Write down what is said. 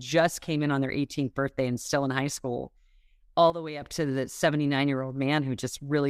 just came in on their 18th birthday and still in high school, all the way up to the 79 year old man who just really